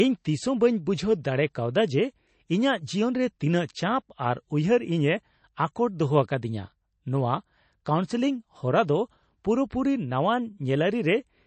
ᱤᱧ ᱛᱤᱥᱦᱚᱸ ᱵᱟᱹᱧ ᱵᱩᱡᱷᱟᱹᱣ ᱫᱟᱲᱮᱠᱟᱣᱫᱟ ᱡᱮ ᱤᱧᱟᱹᱜ ᱡᱤᱭᱚᱱ ᱨᱮ ᱛᱤᱱᱟᱹᱜ ᱪᱟᱯ ᱟᱨ ᱩᱭᱦᱟᱹᱨ ᱤᱧᱮ ᱟᱴᱚᱠ ᱫᱚᱦᱚ ᱟᱠᱟᱫᱤᱧᱟᱹ ᱾ᱱᱚᱶᱟ ᱠᱟᱣᱩᱱᱥᱤᱞᱝ ᱦᱚᱨᱟ ᱫᱚ ᱯᱩᱨᱟᱹᱯᱩᱨᱤ ᱱᱟᱣᱟᱱ ᱧᱮᱞᱟᱹᱨᱤ ᱨᱮ